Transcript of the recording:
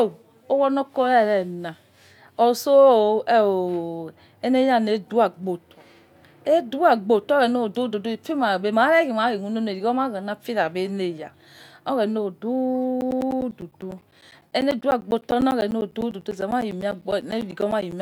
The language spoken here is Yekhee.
ogholo kuara erena osol eleyana echi'agbo oto aidu agbo oto oghena odududu fimagbere oghena fimaghe leya oghena odududu aile du agbo oto zema lagwo le bo